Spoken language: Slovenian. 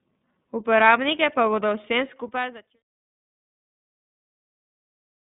Uporabnike pa bodo o vsem skupaj začeli obveščati tudi slovenski mobilni operaterji.